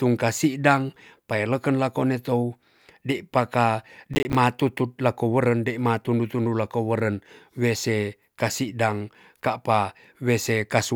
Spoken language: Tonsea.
kasi dang pa eleken lako ne tou dei paka dei ma tutut lako weren dei ma tundu tundu lako weren wese kasi dang kapa wese ka